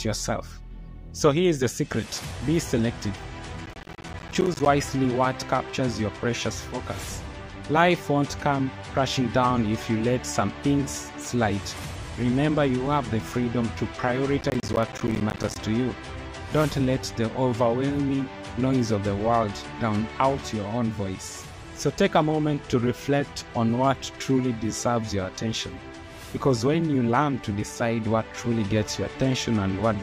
yourself. So here is the secret be selective. Choose wisely what captures your precious focus. Life won't come crashing down if you let some things slide. Remember you have the freedom to prioritize what truly matters to you. Don't let the overwhelming noise of the world drown out your own voice. So take a moment to reflect on what truly deserves your attention. Because when you learn to decide what truly gets your attention and what